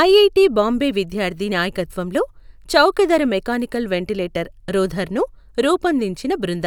IIT Bombay విద్యార్థి నాయకత్వంలో చౌకధర మెకానికల్ వెంటిలేటర్ రూధర్ను రూపొందించిన బృందం.